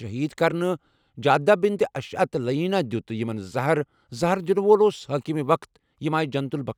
شہید کَرنہٕ جعدہ بنت اشعت لعینہ دویت اِمنَ زہر زہر دنہ وول اوس حاکم وقتھ یم آیہ جنت